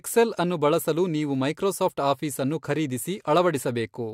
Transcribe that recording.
ಎಕ್ಸೆಲ್ಅನ್ನು ಬಳಸಲು ನೀವು ಮೈಕ್ರೋಸಾಫ್ಟ್ ಆಫೀಸ್ಅನ್ನು ಖರೀದಿಸಿ, ಅಳವಡಿಸಬೇಕು.